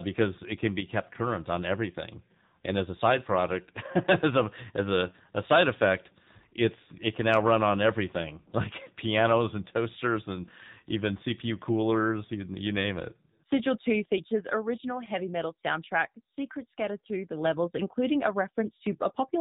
because it can be kept current on everything. And as a side product, as a as a, a side effect, it's it can now run on everything like pianos and toasters and even CPU coolers, you, you name it. Sigil 2 features original heavy metal soundtrack, secrets scattered through the levels, including a reference to a popular